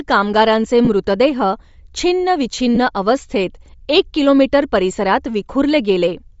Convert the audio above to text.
कामगारांचे मृतदेह छिन्नविछिन्न अवस्थेत एक किलोमीटर परिसरात विखुरले गेले.